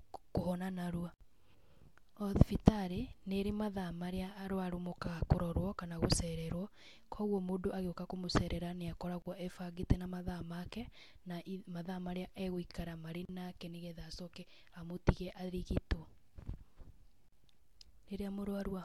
kũhona narua. O thibitarĩ nĩ ĩrĩ mathaa marĩa arwaru mokaga kũrorwo kana mokaga gũcererwo, koguo mũndũ agĩũka kũmũcerera nĩ akoragwo ebangĩte na mathaa make na mathaa marĩa egũikara marĩ nake nĩ getha acoke amũtige nĩ getha arigitwo. Rĩrĩa mũrwaru